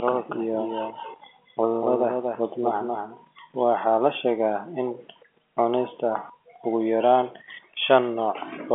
waxaa lasheega in cunista qudarta